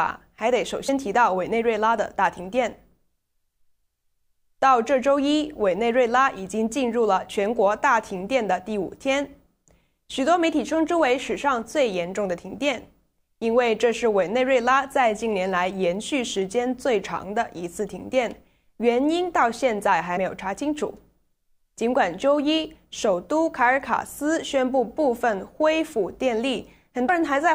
法，还得首先提到委内瑞拉的大停电。到这周一，委内瑞拉已经进入了全国大停电的第五天，许多媒体称之为史上最严重的停电，因为这是委内瑞拉在近年来延续时间最长的一次停电，原因到现在还没有查清楚。尽管周一，首都卡尔卡斯宣布部分恢复电力。很人还在